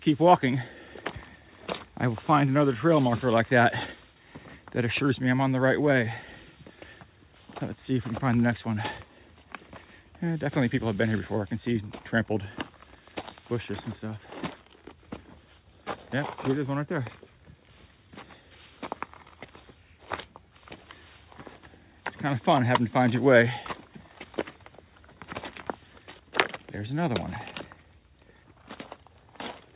keep walking, I will find another trail marker like that that assures me I'm on the right way. Let's see if we can find the next one. Yeah, definitely people have been here before. I can see trampled bushes and stuff. Yeah, see there's one right there. It's kind of fun having to find your way. There's another one.